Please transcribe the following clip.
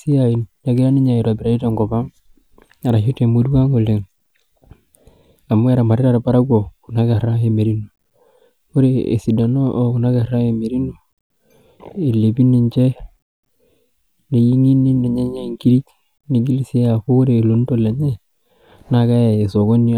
enasiai egira ninye aitobirari tenkop aang ashu tenurua aang oleng amu eramatita irparakuo kuna kera e merino ore esidano e kuna kera e merino elepi ninche, neyiengi nenyae nkirik nigil sii aku ore lonito lenye na keyae osokoni